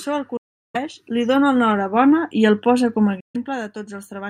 el corregeix, li dóna l'enhorabona i el posa com a exemple de tots els